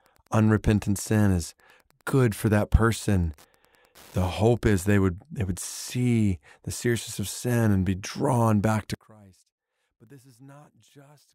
unrepentant sin is good for that person the hope is they would they would see the seriousness of sin and be drawn back to Christ. But this is not just